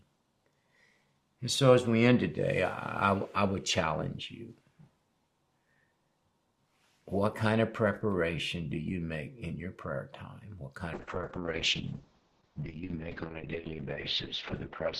And so as we end today, I, I would challenge you. What kind of preparation do you make in your prayer time? What kind of preparation do you make on a daily basis for the presence